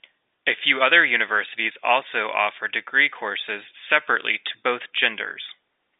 A few other universities also offer degree courses separately to both genders.